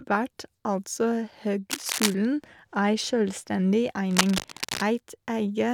vert altså høgskulen ei sjølvstendig eining, eit eige